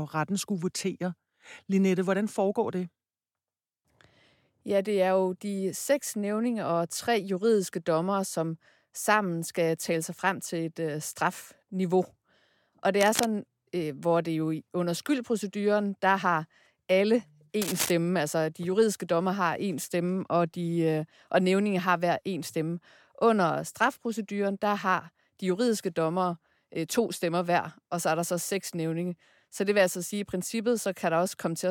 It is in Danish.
og retten skulle votere. Linette, hvordan foregår det? Ja, det er jo de seks nævninger og tre juridiske dommere, som sammen skal tale sig frem til et øh, strafniveau. Og det er sådan, øh, hvor det jo under skyldproceduren, der har alle en stemme. Altså de juridiske dommer har en stemme, og, de, øh, og nævningen har hver en stemme. Under strafproceduren, der har de juridiske dommer øh, to stemmer hver, og så er der så seks nævninge. Så det vil altså sige, at i princippet så kan der også komme til